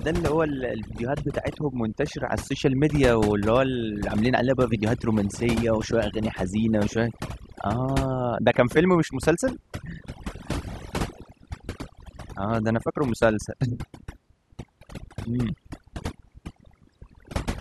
ده اللي هو ال- الفيديوهات بتاعتهم منتشرة على السوشيال ميديا واللي هو اللي عاملين عليها بقى فيديوهات رومانسية وشوية اغاني حزينة وشوية اه ده كان فيلم مش مسلسل اه ده انا فاكره مسلسل امم